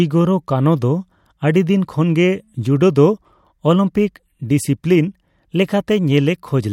ᱡᱤᱜᱳᱨᱳ ᱠᱟᱱᱳ ᱫᱚ ᱟᱹᱰᱤᱫᱤᱱ ᱠᱷᱚᱱᱜᱮ ᱡᱩᱰᱳ ᱫᱚ ᱚᱞᱤᱢᱯᱤᱠ ᱰᱤᱥᱤᱯᱞᱤᱱ ᱞᱮᱠᱟᱛᱮ ᱧᱮᱞᱮ ᱠᱷᱚᱡ